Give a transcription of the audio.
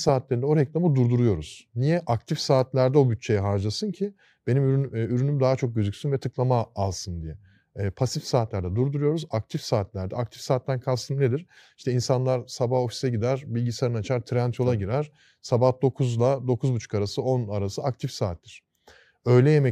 saatlerinde o reklamı durduruyoruz. Niye? Aktif saatlerde o bütçeyi harcasın ki benim ürün, e, ürünüm daha çok gözüksün ve tıklama alsın diye pasif saatlerde durduruyoruz. Aktif saatlerde. Aktif saatten kastım nedir? İşte insanlar sabah ofise gider, bilgisayarını açar, trend yola girer. Sabah 9 ile 9.30 arası 10 arası aktif saattir. Öğle